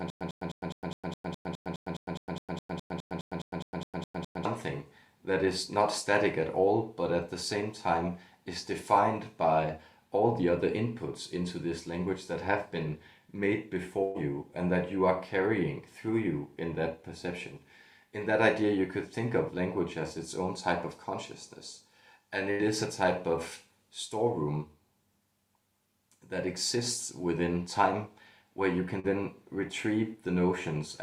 something that is not static at all, but at the same time is defined by all the other inputs into this language that have been made before you and that you are carrying through you in that perception. In that idea, you could think of language as its own type of consciousness, and it is a type of storeroom that exists within time where you can then retrieve the notions